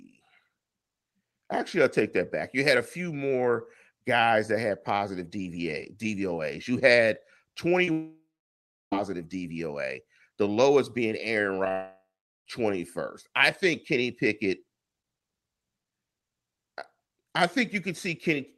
actually, I'll take that back. You had a few more guys that had positive DVA, DVOAs. You had 21 positive DVOA, the lowest being Aaron Rodgers 21st. I think Kenny Pickett. I think you could see Kenny,